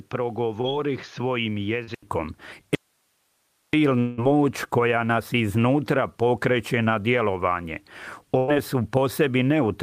progovorih svojim jezikom. silna moć koja nas iznutra pokreće na djelovanje. One su po sebi